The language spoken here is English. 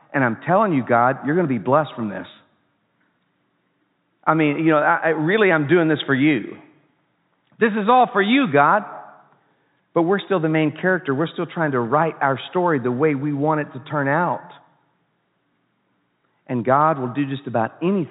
and I'm telling you, God, you're going to be blessed from this. I mean, you know, I, I really, I'm doing this for you. This is all for you, God. But we're still the main character. We're still trying to write our story the way we want it to turn out. And God will do just about